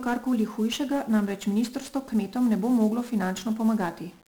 karkoli hujšega, namreč ministrstvo kmetom ne bo moglo finančno pomagati.